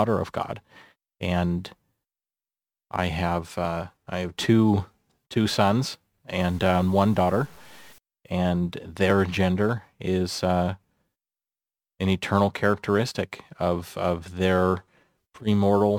daughter of God. And I have uh, I have two two sons and um, one daughter, and their gender is uh, an eternal characteristic of of their premortal,